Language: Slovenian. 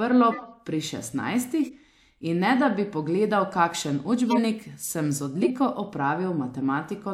odprlo pri šestnajstih in ne da bi pogledal kakšen učbenik, sem z odliko opravil matematiko